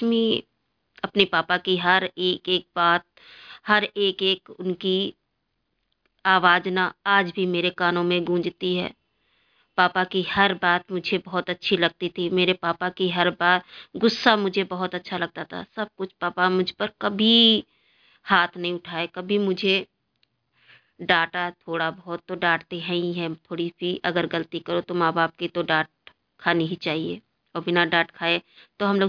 में अपने पापा की हर एक एक बात हर एक एक उनकी आवाज़ ना आज भी मेरे कानों में गूंजती है पापा की हर बात मुझे बहुत अच्छी लगती थी मेरे पापा की हर बात गुस्सा मुझे बहुत अच्छा लगता था सब कुछ पापा मुझ पर कभी हाथ नहीं उठाए कभी मुझे डांटा थोड़ा बहुत तो डांटते हैं ही हैं थोड़ी सी अगर गलती करो तो माँ बाप की तो डांट खानी ही चाहिए और बिना डांट खाए तो हम लोग